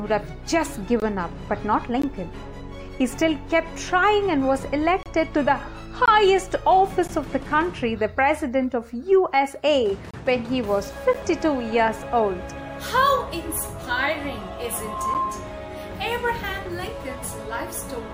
would have just given up, but not Lincoln. He still kept trying and was elected to the highest office of the country, the president of USA, when he was 52 years old. How inspiring, isn't it? Abraham Lincoln's life story